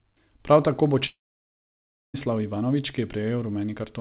Prav tako bo Branislav Ivanović, ki je prejel rumeni karton.